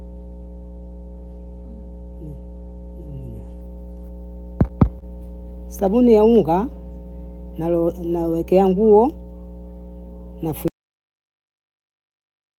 sabuni ya unga nawekea nguo, nafua